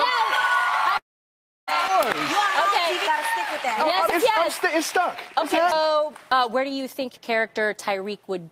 Yes. Of course. You are okay. on TV. gotta stick with that. Yes, oh, yes, yes. I'm st it's stuck. Okay, so uh, where do you think character Tyreek would